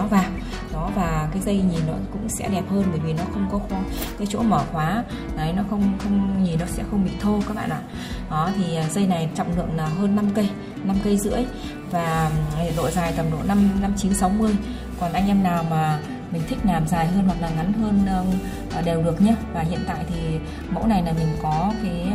vào đó và cái dây nhìn nó cũng sẽ đẹp hơn bởi vì nó không có khóa, cái chỗ mở khóa đấy nó không không nhìn nó sẽ không bị thô các bạn ạ đó thì à, dây này trọng lượng là hơn 5 cây 5 cây rưỡi và ừ, độ dài tầm độ 5 59 60 còn anh em nào mà mình thích làm dài hơn hoặc là ngắn hơn ờ, đều được nhé và hiện tại thì mẫu này là mình có cái